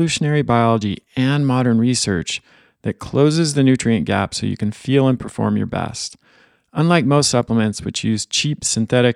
evolutionary biology and modern research that closes the nutrient gap so you can feel and perform your best. Unlike most supplements, which use cheap synthetic